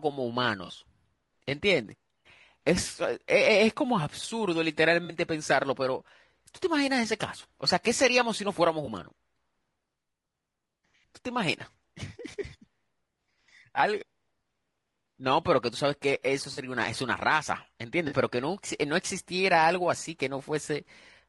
como humanos, ¿entiendes? Es, eh, eh, es como absurdo literalmente pensarlo, pero ¿tú te imaginas ese caso? O sea, ¿qué seríamos si no fuéramos humanos? ¿Tú te imaginas? Al- No, pero que tú sabes que eso sería una, es una raza, ¿entiendes? Pero que no, ex- no existiera algo así que no fuese